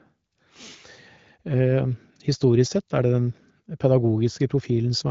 Historisk sett er det den pedagogiske profilen som